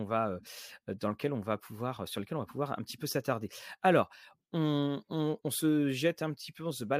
va, dans lequel on va pouvoir, sur lequel on va pouvoir un petit peu s'attarder. Alors, on, se jette un petit peu, on se balade